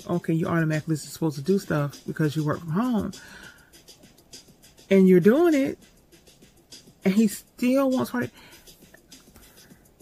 okay, you automatically supposed to do stuff because you work from home. And you're doing it, and he still wants her.